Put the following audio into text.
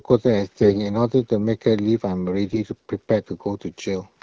quoted as saying in order to make her leave I'm already to prepared to go to jail